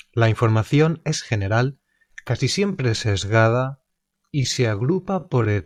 La información es general, casi siempre sesgada y se agrupa por